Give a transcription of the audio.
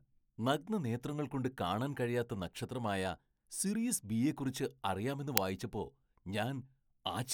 നഗ്നനേത്രങ്ങൾ കൊണ്ട് കാണാൻ കഴിയാത്ത നക്ഷത്രമായ സിറിയസ് ബി യെക്കുറിച്ച് അറിയാമെന്ന് വായിച്ചപ്പോ ഞാൻ